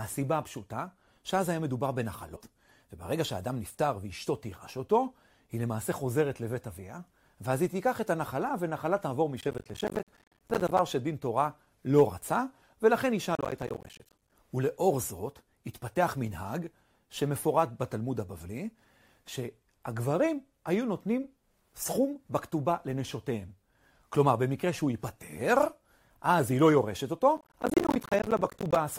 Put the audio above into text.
מהסיבה הפשוטה, שאז היה מדובר בנחלות, וברגע שאדם נפטר ואשתו תירש אותו, היא למעשה חוזרת לבית אביה, ואז היא תיקח את הנחלה, ונחלה תעבור משבט לשבט. זה דבר שדין תורה לא רצה, ולכן אישה לא הייתה יורשת. ולאור זאת, התפתח מנהג שמפורט בתלמוד הבבלי, שהגברים היו נותנים סכום בכתובה לנשותיהם. כלומר, במקרה שהוא ייפטר, אז היא לא יורשת אותו, אז הנה הוא התחייב לה בכתובה